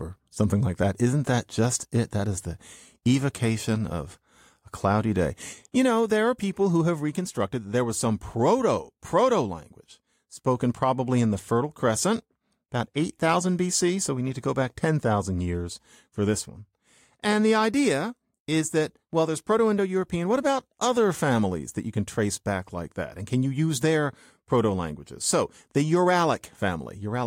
or something like that? Isn't that just it? That is the evocation of a cloudy day. You know, there are people who have reconstructed that there was some proto proto language spoken probably in the Fertile Crescent, about 8000 BC, so we need to go back 10,000 years for this one. And the idea is that, well, there's Proto Indo European. What about other families that you can trace back like that? And can you use their proto languages? So the Uralic family, Uralic